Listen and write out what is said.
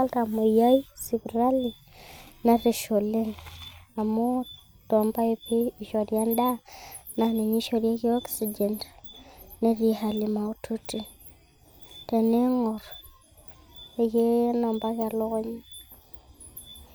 oltamoyia sipitali, nerish oleng' amu too mpipi eishori endaa, ninye eishorieki oxygen, netii hali maututi. Teningor ne keena mpaka elukunya,